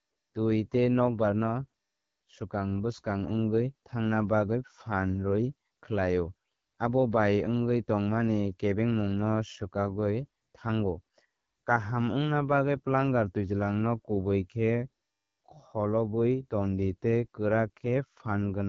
twi tei nokbar no swkang bwskang wngwi thangna bagwi phan rwi khlaio. Abo bai wngwi tongmani kebengmung no swkagwui thango. Kaham wngna bagwi plunger twijlangno kubui khe kholobwi ton di tei kwrak khe phan gwnang